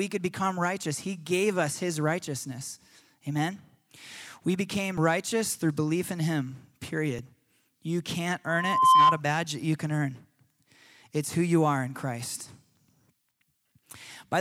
could become righteous he gave us his righteousness amen we became righteous through belief in him, period. You can't earn it. It's not a badge that you can earn, it's who you are in Christ. By